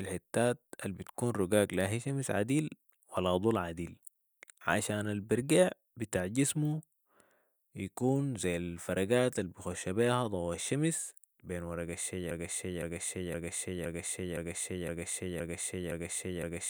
الحتات البتكون رقراق لا هي شمس عديل ولا ضل عديل عشان البرقيع بتاع جسمه يكون ذي الفرقات البيخش بيها ضو الشمس بين ورق الشجر الاصله